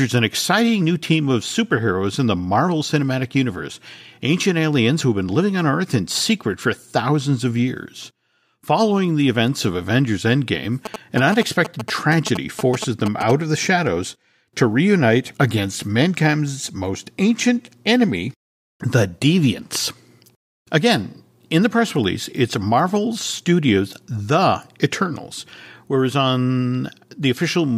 an exciting new team of superheroes in the Marvel Cinematic Universe, ancient aliens who have been living on Earth in secret for thousands of years. Following the events of Avengers Endgame, an unexpected tragedy forces them out of the shadows to reunite against mankind's most ancient enemy, the Deviants. Again, in the press release, it's Marvel Studios' The Eternals, Whereas on the official